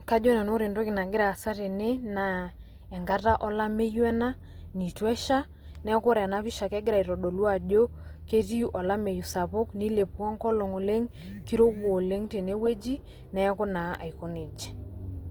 Kajo nanu ore entoki nagira aasa tene naa enkata olameyu ena, nitu esha, neeku ore enapisha kegira aitodolu ajo ketii olameyu sapuk nilepua enkolong oleng, kirowua oleng tenewueji, neeku naa aiko nejia.